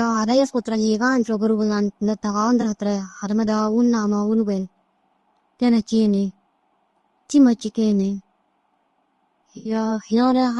iyoo hadayi yesku tira yîgaã duro gurug nani tinda tagawu ndirige ye harama daha wîni namoo wîni gôyinig. Te na cii ni tîma cikii ni iyoo yuna ara